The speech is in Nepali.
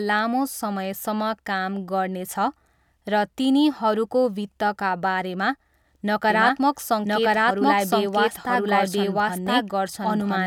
लामो समयसम्म काम गर्नेछ र तिनीहरूको वित्तका बारेमा नकारात्मक सङ्केतहरूलाई बेवास्ता गर्छन् भन्ने अनुमान